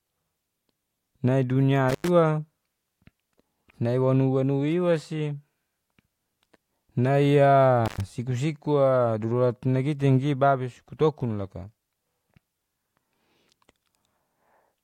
nai dunia iwa nai wanu wanu iwa si nai a siku siku a durat nagit te nggi babis kutokun loka.